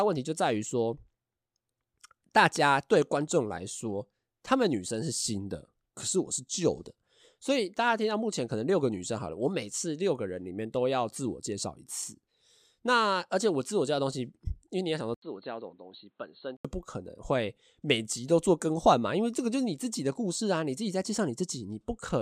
的问题就在于说，大家对观众来说，她们女生是新的，可是我是旧的，所以大家听到目前可能六个女生好了，我每次六个人里面都要自我介绍一次。那而且我自我介绍东西，因为你要想说自我介绍这种东西本身就不可能会每集都做更换嘛，因为这个就是你自己的故事啊，你自己在介绍你自己，你不可